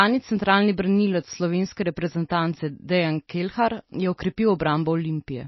centralni branilec slovenske reprezentance Dejan Kelhar je okrepil obrambo Olimpije.